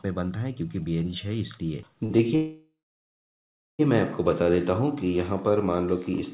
में बनता है क्योंकि बियरिज है इसलिए देखिए मैं आपको बता देता हूँ कि यहाँ पर मान लो कि इस